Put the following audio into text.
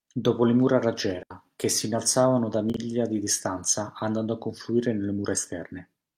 Dopo le mura a raggiera, che si innalzavano da miglia di distanza andando a confluire nelle mura esterne.